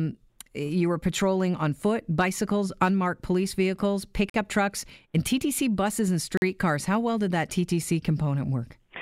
you were patrolling on foot, bicycles, unmarked police vehicles, pickup trucks, and TTC buses and streetcars. How well did that TTC component work?